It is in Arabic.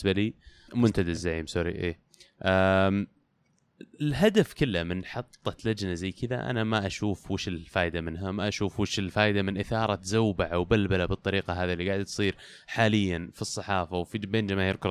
لي منتدى الزعيم سوري ايه الهدف كله من حطة لجنة زي كذا أنا ما أشوف وش الفائدة منها ما أشوف وش الفائدة من إثارة زوبعة وبلبلة بالطريقة هذه اللي قاعدة تصير حاليا في الصحافة وفي بين جماهير كرة